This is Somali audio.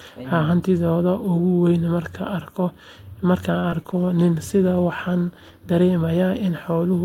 ah hantidooda ugu weyn markaan arko nin sidan waxaan dareemaa in xoolaha